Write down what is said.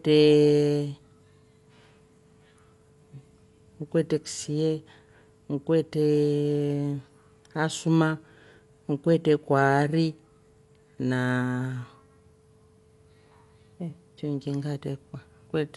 kwetreee kwetre kisie. kwetreee asuma. kwetre kwaari naa choiki ngatrekuwa.